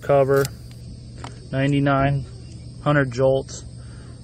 cover. Ninety-nine, hundred joules,